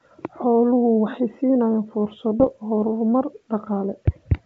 Xooluhu waxay siinayaan fursado horumar dhaqaale.